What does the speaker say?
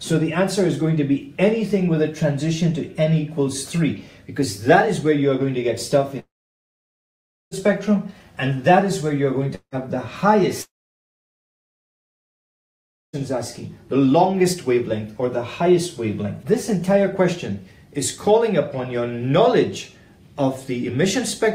So the answer is going to be anything with a transition to n equals 3 because that is where you are going to get stuff in spectrum and that is where you're going to have the highest question's asking. The longest wavelength or the highest wavelength. This entire question is calling upon your knowledge of the emission spectrum